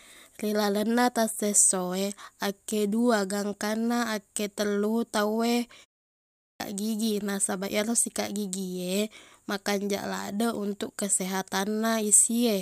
Ri lalenna taqsessowe akkedua gangkanna akketellu tauwe gigi nasabaq iyaro sikaq gigi e makanjaq laddeq untuk kesehatanna isi e